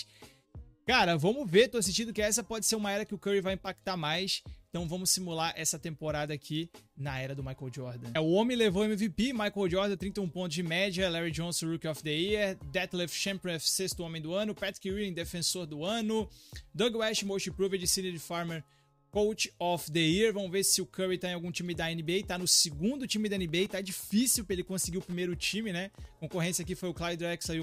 Cara, vamos ver. Tô sentindo que essa pode ser uma era que o Curry vai impactar mais. Então vamos simular essa temporada aqui na era do Michael Jordan. É, o homem levou MVP, Michael Jordan 31 pontos de média, Larry Johnson Rookie of the Year, Detlef Schrempf sexto homem do ano, Patrick Ewing defensor do ano, Doug West Most Improved, City Farmer Coach of the Year. Vamos ver se o Curry tá em algum time da NBA. Tá no segundo time da NBA. Tá difícil pra ele conseguir o primeiro time, né? Concorrência aqui foi o Clyde Drexler e o